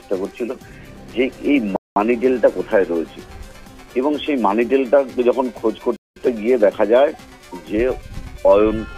চেষ্টা করছিল যে এই মানি ডেলটা কোথায় রয়েছে এবং সেই মানি ডেলটা যখন খোঁজ করতে গিয়ে দেখা যায় যে অয়ন